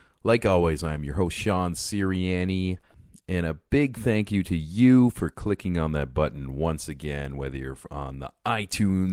Like always, I'm your host, Sean Siriani. And a big thank you to you for clicking on that button once again, whether you're on the iTunes,